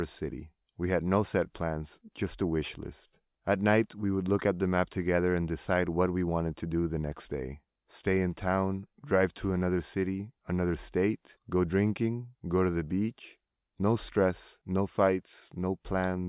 city. We had no set plans, just a wish list. At night, we would look at the map together and decide what we wanted to do the next day. Stay in town, drive to another city, another state, go drinking, go to the beach. No stress, no fights, no plans,